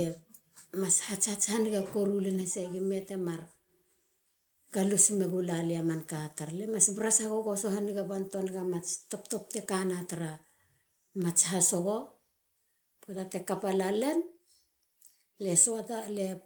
mas hats koru len talak. temar galus megulalia mats kolos tar. lie mas brush hagogoso hanigantoa naga mats top top te kana tra mats kolos. lie